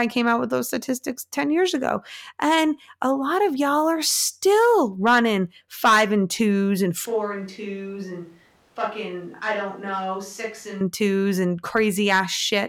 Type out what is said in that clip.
came out with those statistics ten years ago, and a lot of y'all are still running five and twos and four and twos and fucking, I don't know, six and twos and crazy ass shit